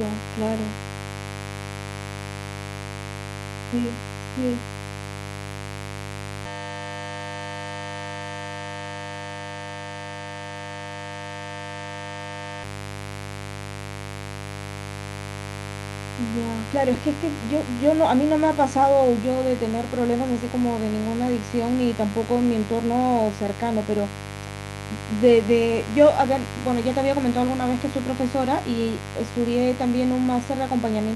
claro. Sí, sí. Ya, claro, es que es que yo, yo no, a mí no me ha pasado yo de tener problemas así como de ninguna adicción, ni tampoco en mi entorno cercano, pero De, de, yo, a ver, bueno, ya te había comentado alguna vez que soy profesora y estudié también un máster de acompañamiento